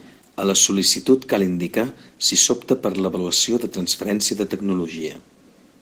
A la sol·licitud cal indicar si s'opta per l'avaluació de transferència de tecnologia.